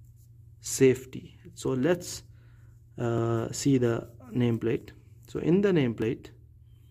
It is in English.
safety so let's uh, see the nameplate so in the nameplate